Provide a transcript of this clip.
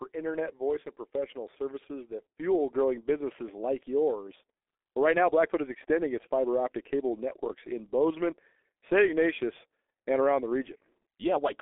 internet, voice, and professional services that fuel growing businesses like yours. But right now, Blackfoot is extending its fiber optic cable networks in Bozeman, St. Ignatius, and around the region. Yeah, like